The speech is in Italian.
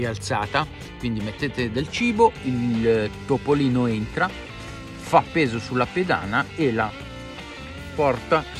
rialzata, quindi mettete del cibo, il topolino entra, fa peso sulla pedana e la porta